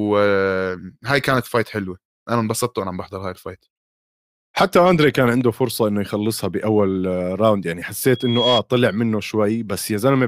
وهاي آه، كانت فايت حلوه انا انبسطت وانا عم بحضر هاي الفايت حتى اندري كان عنده فرصه انه يخلصها باول آه, راوند يعني حسيت انه اه طلع منه شوي بس يا زلمه